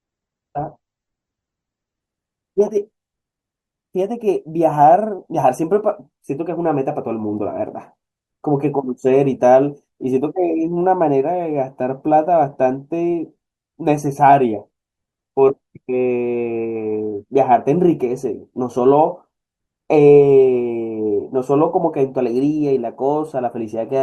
Ah, Fíjate, fíjate que viajar, viajar siempre pa- siento que es una meta para todo el mundo, la verdad. Como que conocer y tal. Y siento que es una manera de gastar plata bastante necesaria, porque viajar te enriquece, no solo eh, no solo como que en tu alegría y la cosa, la felicidad que da